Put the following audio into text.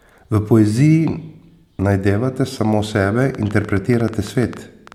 V poeziji najdevate samo sebe, interpretirate svet.